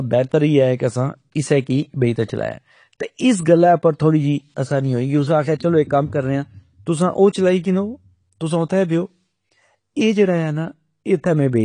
بیتر اییہ آ کہ اسا اسہ کی بئی تہ چلائے ۔تہ اس گلہ اپر اسا نی ہوئی گی اس آکھیا تسا او چلائی کنو ،تسا اتھہ بیو اے جیڑا آ نا اتھے میں بئی